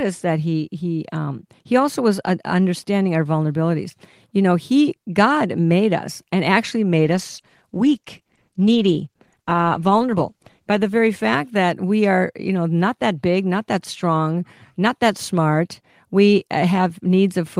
that he, he, um, he also was understanding our vulnerabilities. You know, he, God made us and actually made us weak, needy, uh, vulnerable by the very fact that we are, you know, not that big, not that strong, not that smart. We uh, have needs of